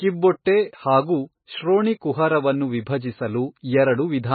ಕಿಬ್ಬೊಟ್ಟೆ ಹಾಗೂ ಶ್ರೋಣಿ ಕುಹರವನ್ನು ವಿಭಜಿಸಲು ಎರಡು